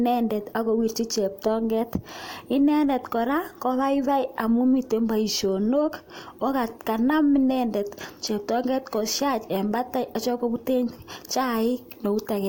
mitei kopute chaik kora